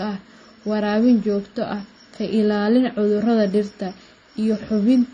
ah: waraabin joogto ah, ka ilaalin cudurrada dhirta, iyo hubinta